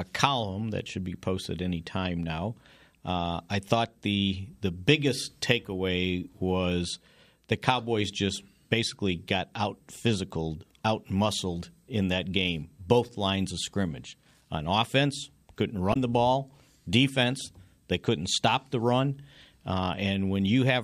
column that should be posted any time now, uh, I thought the the biggest takeaway was the Cowboys just basically got out physical, out muscled in that game, both lines of scrimmage. On offense, couldn't run the ball. Defense, they couldn't stop the run. Uh, and when you have